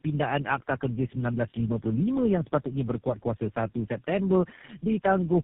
pindaan Akta Kerja 1955 yang sepatutnya berkuat kuasa 1 September ditangguhkan